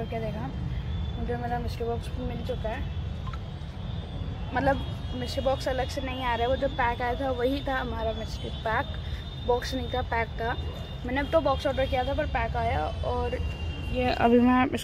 करके देखा मुझे मेरा मिस्ट्री बॉक्स मिल चुका है मतलब मिस्ट्री बॉक्स अलग से नहीं आ रहा है वो जो पैक आया था वही था हमारा मिस्ट्री पैक बॉक्स नहीं था पैक था मैंने अब तो बॉक्स ऑर्डर किया था पर पैक आया और ये अभी मैं